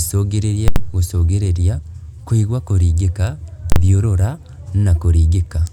icũngĩrĩrie gũcũngĩrĩria, kũigua kũringĩka, thiũrũra na kũringĩka